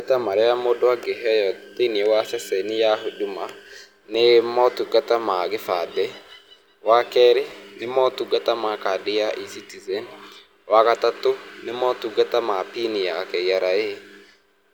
marĩa mũndũ angĩheo thĩiniĩ wa ceceni ya huduma, nĩ motungata ma gĩbandĩ, wa kerĩ, nĩ motungata ma kandi ya e-Citizen , wa gatatũ, nĩ motungata ma pin ya KRA.